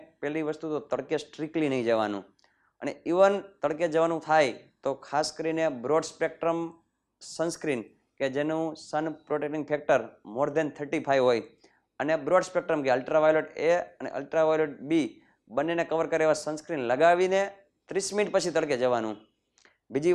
પહેલી વસ્તુ તો તડકે સ્ટ્રિકલી નહીં જવાનું અને ઇવન તડકે જવાનું થાય તો ખાસ કરીને બ્રોડ સ્પેક્ટ્રમ સનસ્ક્રીન કે જેનું sun protecting factor more than thirty five હોય અને બ્રોડ સ્પેક્ટ્રમ કે અલ્ટ્રાવાયોલેટ એ અને અલ્ટ્રાવાયોલેટ બી બંનેને કવર કરે એવા સનસ્ક્રીન લગાવીને ત્રીસ મિનિટ પછી તડકે જવાનું બીજી